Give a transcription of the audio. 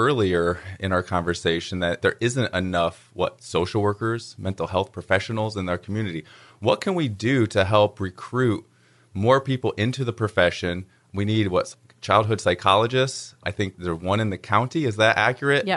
earlier in our conversation that there isn't enough what social workers, mental health professionals in our community. What can we do to help recruit more people into the profession? We need what childhood psychologists. I think there's one in the county. Is that accurate? Yeah,